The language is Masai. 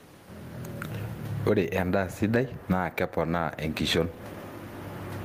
ore endaa sidai naa keponaa enkishon